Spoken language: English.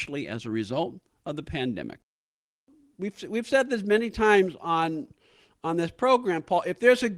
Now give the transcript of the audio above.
partially as a result of the pandemic. We've, we've said this many times on, on this program, Paul. If there's a